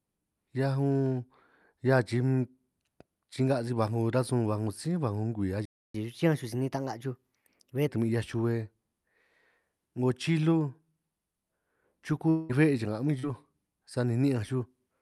hiaj unn, hiaj chii unn changa' si baj 'ngo rasun baj 'ngo sí baj 'ngo ngwii achiij chuj chiñanj chuj si niin' ta'nga' chuj, bé ta 'hiaj chuhue 'ngo chilu chuku be' cha'nga' min chuj sani ni'ñanj chuj